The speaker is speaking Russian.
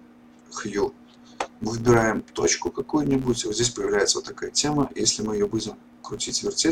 Hue. Мы выбираем точку какую-нибудь. Вот здесь появляется вот такая тема. Если мы ее будем крутить, вертеть,